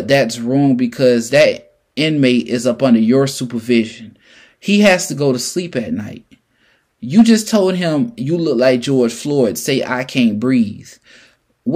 that's wrong because that inmate is up under your supervision. He has to go to sleep at night. You just told him you look like George Floyd, say, I can't breathe. What